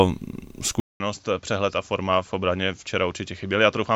zkušenost, přehled a forma v obraně včera určitě chyběly. Já troufám